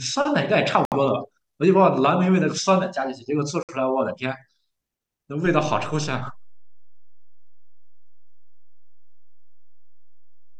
酸奶应该也差不多了吧，我就把我蓝莓味的酸奶加进去，结果做出来，我的天，那味道好抽象。